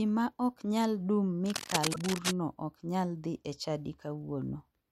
ma ok nyal dum mi kal burno ok nyal dhi e chadi kawuono.